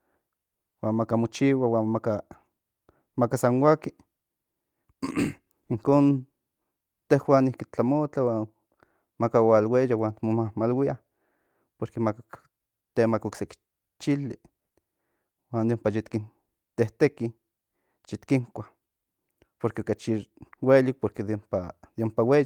huan maka mo chihua huan maka san huaki inkon in tehuan nikin tik tlamotla huan maka hueya huan tik mo mamalhuia porque maka temaka ocseki chili huan de ompa yit kin teteki yit kinkua porque okachi huelik porque de ompa hual hueya